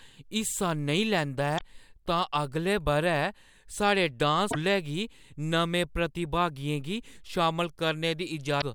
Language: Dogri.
हिस्सा नेईं लैंदा तां अगले बʼरै साढ़े डांस स्कूलै गी नमें प्रतिभागियें गी शामल करने दी इजाजत